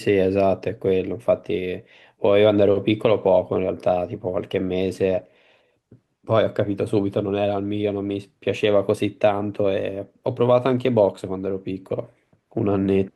sì, esatto, è quello, infatti poi io quando ero piccolo poco in realtà, tipo qualche mese, poi ho capito subito non era il mio, non mi piaceva così tanto e ho provato anche box quando ero piccolo, un annetto.